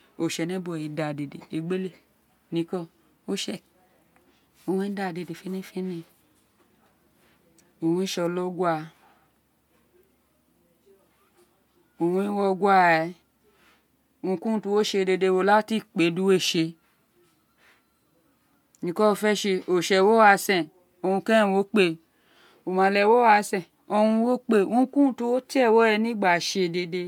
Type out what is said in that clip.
oritsene buwe owain re da dete egbele niko utse qwun re da dede owun re tsi olooper wí ogua re ykuma owun ne tr the ded dr wo dedes two s kí urun fenteri spe tse mko wo fé tsia óritse wo wa sen owún kerin wo umals wo sen owen wo kpe urun ku urun tí wo tí ewo re ní gba tse dédè.